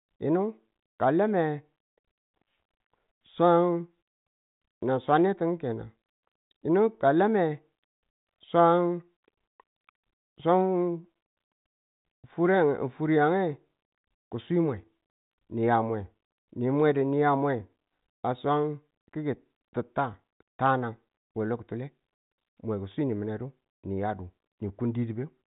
yinu ka a lame swang ni swan netu kenan yinu ka a lame swang swang furiyangange ki̱ swi mwe. Niya mwe ni mwe di ni ya mwe a swang ki̱ tetta tana we lo ki̱tule mwe ki̱ swi niyedu niyadu, ni kun didibe,